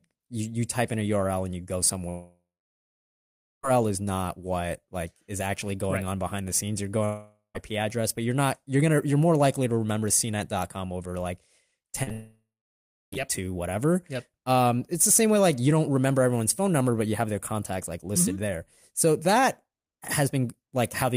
you, you type in a URL and you go somewhere, URL is not what like is actually going right. on behind the scenes. You're going IP address, but you're not you're gonna you're more likely to remember cnet.com over like yep. whatever. Yep. Um, it's the same way like you don't remember everyone's phone number, but you have their contacts like listed mm-hmm. there. So that has been like how the